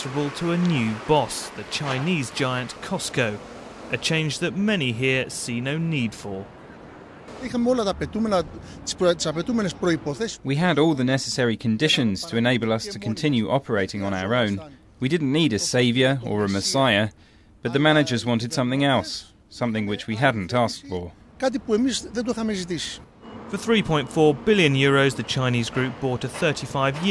answerable to a new boss, the Chinese giant Cosco, a change that many here see no need for. We had all the necessary conditions to enable us to continue operating on our own. We didn't need a savior or a messiah, but the managers wanted something else, something which we hadn't asked for. For 3.4 billion euros, the Chinese group bought a 35